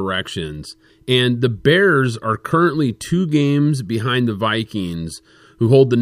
directions. And the Bears are currently 2 games behind the Vikings, who hold the